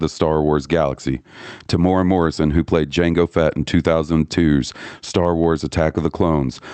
the Star Wars galaxy, Temuera Morrison, who played Jango Fett in 2002's Star Wars Attack of the Clones,